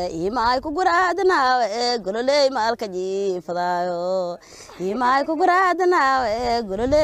imaay ku guraadnaaw eh, gololey maalka jiifadaayo imaay ku guraadnaaw gololey